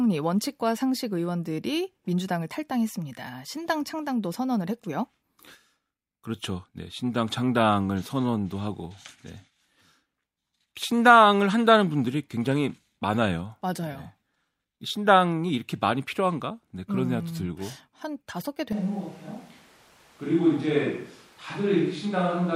총리 원칙과 상식 의원들이 민주당을 탈당했습니다. 신당 창당도 선언을 했고요. 그렇죠. 네, 신당 창당을 선언도 하고 네, 신당을 한다는 분들이 굉장히 많아요. 맞아요. 네. 신당이 이렇게 많이 필요한가? 네, 그런 음, 생각도 들고. 한 다섯 개 되는 것 같아요. 그리고 이제 다들 이렇게 신당을 한다고